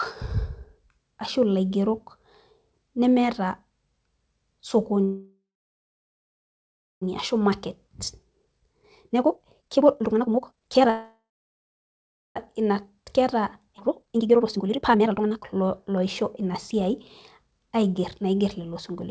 nemeta osokoni ashu maket neeku kepuo iltunganak , ketaa enkishoroto paa meeta iltunganak oisho esiai,